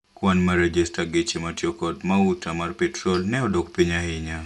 Kwan mar rejesta geche matiyo kod mauta mar petro ne odok piny ahinya.